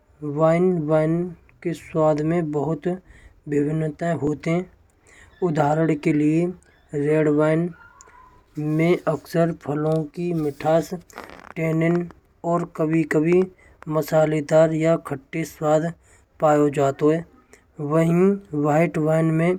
Wine, wine के स्वाद में बहुत भिन्नताएँ होती हैं। उदाहरण के लिए रेड वाइन में अक्सर फलों की मिठास, टेनिन और कभी-कभी मसालेदार या खट्टे स्वाद पाए जाते हैं। वहाँ व्हाइट वाइन में